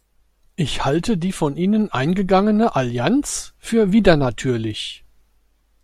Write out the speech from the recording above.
Ich halte die von ihnen eingegangene Allianz für widernatürlich.